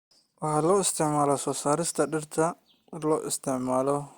Waxaa loo isticmaalaa soo saarista dhirta loo isticmaalo